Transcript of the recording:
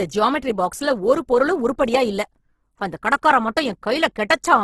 Geometry பாக்ஸ்ல ஒரு பொருளும் உருப்படியா இல்ல! அந்தக் கடக்காரன் மட்டும் என் கைல கெடச்சான்!